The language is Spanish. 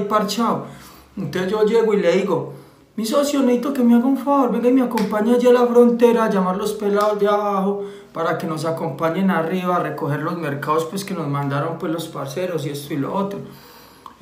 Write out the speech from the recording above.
parchado. Entonces yo llego y le digo, mi socio, neito que me haga un favor, venga y me acompañe allí a la frontera a llamar los pelados de abajo para que nos acompañen arriba a recoger los mercados pues que nos mandaron pues los parceros y esto y lo otro.